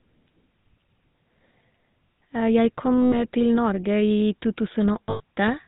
Jeg kom til Norge i to tusen og åtte.